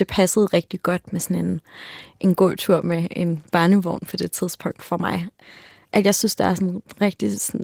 det passede rigtig godt med sådan en, en god tur med en barnevogn for det tidspunkt for mig. At jeg synes, der er sådan en rigtig sådan